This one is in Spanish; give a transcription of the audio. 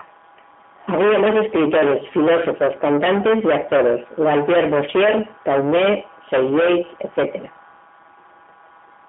Había más escritores, filósofos, cantantes y actores: Galtier-Boissiere, Taine, Seailles...etc.